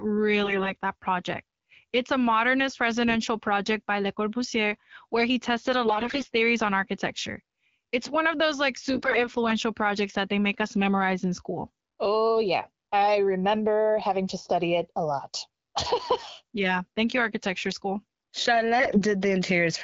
really like that project. It's a modernist residential project by Le Corbusier where he tested a lot of his theories on architecture. It's one of those like super influential projects that they make us memorize in school. Oh, yeah. I remember having to study it a lot yeah. Thank you, architecture school. Charlotte did the interiors for